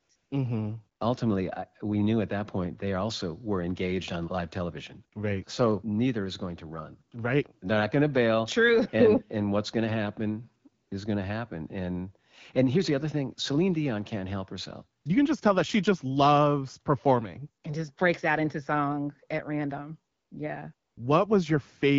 Mm-hmm ultimately I, we knew at that point they also were engaged on live television right so neither is going to run right they're not going to bail true and and what's going to happen is going to happen and and here's the other thing celine dion can't help herself you can just tell that she just loves performing and just breaks out into song at random yeah what was your favorite